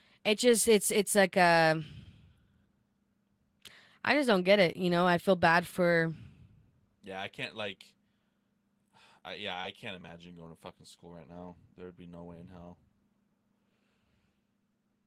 it just it's it's like uh i just don't get it you know i feel bad for yeah i can't like I yeah, I can't imagine going to fucking school right now. There'd be no way in hell.